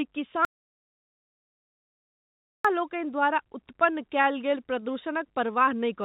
किसान लोकनि द्वारा उत्पन्न कएल गेल प्रदूषणक परवाह नहि